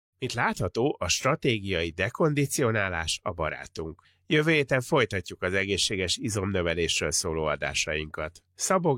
mint látható, a stratégiai dekondicionálás a barátunk. Jövő héten folytatjuk az egészséges izomnövelésről szóló adásainkat. Szabó